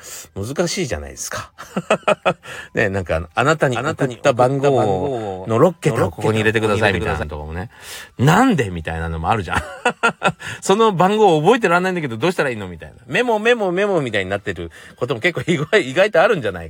難しいじゃないですか。ね、なんか、あなたに送った番号をの6桁をここに入れてくださいみたいなのとかもね。なんでみたいなのもあるじゃん。その番号覚えてらんないんだけどどうしたらいいのみたいな。メモメモメモみたいになってることも結構意外意外とあるんじゃない